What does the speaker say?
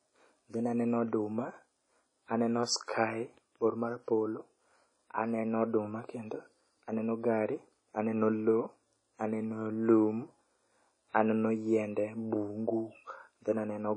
then aneno oduma, aneno sky bor mar polo, aneno oduma kendo, aneno gari, aneno lo, aneno lum, aneno yiende e bungu, then aneno